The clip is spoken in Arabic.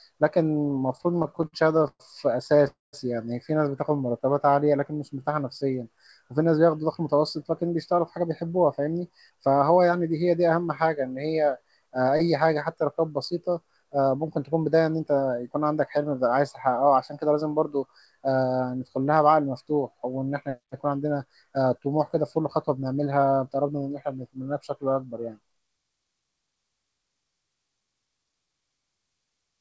لكن المفروض ما تكونش هدف اساسي يعني في ناس بتاخد مرتبات عاليه لكن مش مرتاحه نفسيا وفي ناس بياخدوا دخل متوسط لكن بيشتغلوا في حاجه بيحبوها فاهمني فهو يعني دي هي دي اهم حاجه ان هي آه، اي حاجه حتى لو كانت بسيطه آه، ممكن تكون بدايه ان انت يكون عندك حلم بقى عايز تحققه عشان كده لازم برضو آه، ندخل لها بعقل مفتوح وان احنا يكون عندنا آه، طموح كده في كل خطوه بنعملها بتقربنا من ان احنا بنتمناها بشكل اكبر يعني